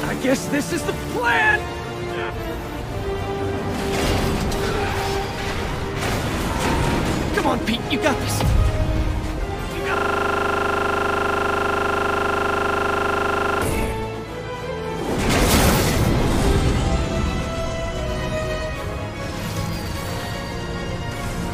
I guess this is the plan! Come on, Pete, you got this got